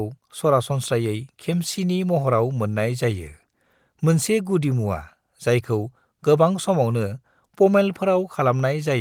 सरासनस्रायै खेमसिनि महराव मोन्नाय जायो, मोनसे गुदिमुवा जायखौ गोबां समावनो पोमेलफोराव खालामनाय